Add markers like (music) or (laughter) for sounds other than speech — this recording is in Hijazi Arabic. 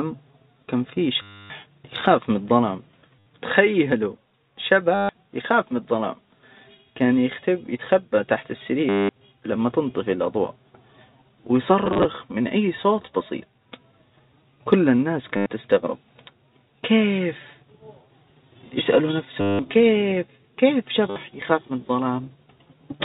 (noise) كان في شبح يخاف من الظلام. تخيلوا شبح يخاف من الظلام، كان يختب. يتخبى تحت السرير، لما تنطفي الأضواء ويصرخ من أي صوت بسيط. كل الناس كانت تستغرب. (hesitation) كيف؟ يسألون نفسهم كيف؟ كيف شبح يخاف من الظلام؟